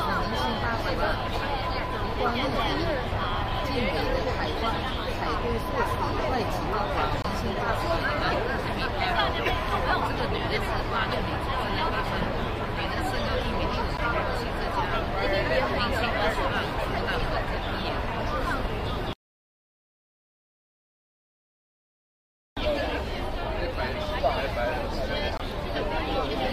轻八十岁，无光。